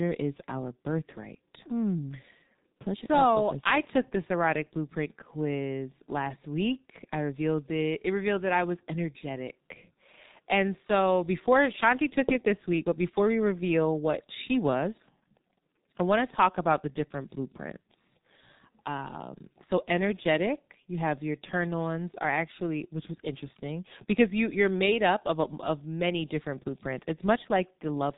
is our birthright. Mm. Pleasure so I took this erotic blueprint quiz last week. I revealed it. It revealed that I was energetic. And so before Shanti took it this week, but before we reveal what she was, I want to talk about the different blueprints. Um, so energetic, you have your turn-ons are actually, which was interesting because you you're made up of of many different blueprints. It's much like the love